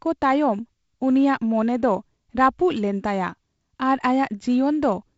ᱠᱚ ᱛᱟᱭᱚᱢ , ᱩᱱᱤᱭᱟᱜ ᱢᱚᱱᱮ ᱫᱚ ᱨᱟᱹᱯᱩᱫ ᱞᱮᱱ ᱛᱟᱭᱟ ᱟᱨ ᱟᱭᱟᱜ ᱡᱤᱭᱚᱱ ᱫᱚ